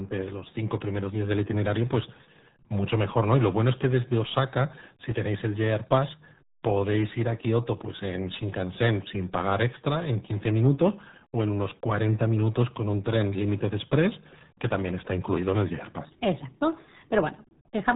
durante los cinco primeros días del itinerario, pues mucho mejor, ¿no? Y lo bueno es que desde Osaka, si tenéis el JR Pass, podéis ir a Kioto pues en Shinkansen sin pagar extra en 15 minutos o en unos 40 minutos con un tren Limited Express, que también está incluido en el Pass. Exacto. Pero bueno, dejamos